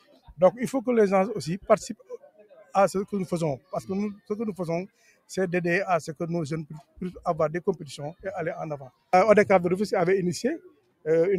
Donc il faut que les gens aussi participent à ce que nous faisons. Parce que ce que nous faisons, c'est d'aider à ce que nos jeunes puissent avoir des compétitions et aller en avant. Euh, ODECAF de Rufisque avait initié euh, une